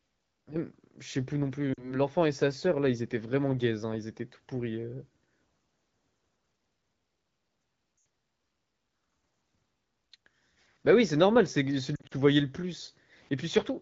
même- je sais plus non plus. L'enfant et sa sœur, là, ils étaient vraiment gays, hein, ils étaient tout pourris. euh. Bah oui, c'est normal, c'est celui que tu voyais le plus. Et puis surtout,